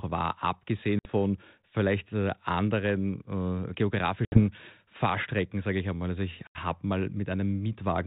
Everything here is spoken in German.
war, abgesehen von vielleicht äh, anderen äh, geografischen Fahrstrecken, sage ich einmal. Also ich habe mal mit einem Mietwagen